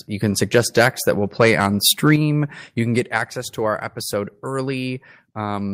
You can suggest decks that will play on stream. You can get access to our episode early um,